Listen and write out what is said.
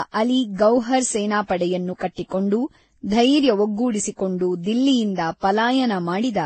ಅಲಿ ಗೌಹರ್ ಸೇನಾಪಡೆಯನ್ನು ಕಟ್ಟಿಕೊಂಡು, ಧೈರ್ಯ ಒಗ್ಗೂಡಿಸಿಕೊಂಡು ದಿಲ್ಲಿಯಿಂದ ಪಲಾಯನ ಮಾಡಿದ.